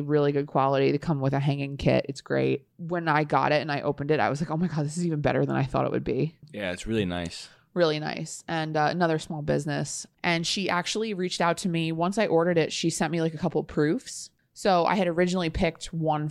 really good quality. They come with a hanging kit. It's great. When I got it and I opened it, I was like, oh my God, this is even better than I thought it would be. Yeah, it's really nice really nice and uh, another small business. And she actually reached out to me once I ordered it. She sent me like a couple proofs. So I had originally picked one